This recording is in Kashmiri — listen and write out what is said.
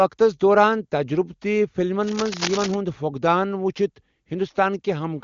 وقتس دوران تجرٗبہٕ تہِ ، فِلمن منز یمن ہٗند فٗقدان وٗچھِتھ، ہندوستانٕكہِ ہم